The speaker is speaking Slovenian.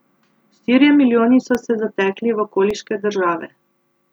Štirje milijoni so se zatekli v okoliške države.